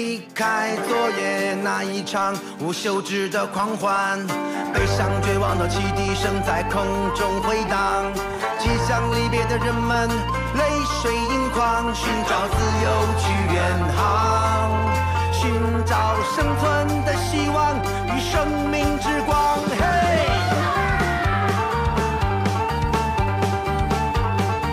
离开昨夜那一场无休止的狂欢，悲伤绝望的汽笛声在空中回荡，即将离别的人们泪水盈眶，寻找自由。生存的希望与生命之光，嘿！